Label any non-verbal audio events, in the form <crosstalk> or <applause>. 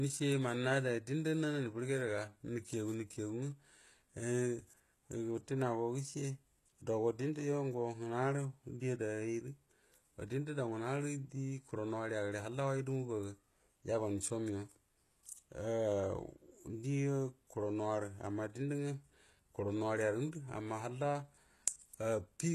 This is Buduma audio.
nəkə diɛnyə dində nananə buryəda wate naga səshi wate nago gce dow go dieudə dau ngna rə də adari, dawgo diedo kurroww na rə ya gəre waji donu mba go jaban some <hesitation> die kuarow ngandu amma halla affi